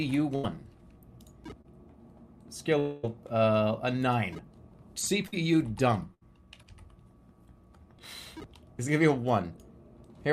CPU1. Skill level, uh, a nine. CPU dumb. let gonna be a one. Here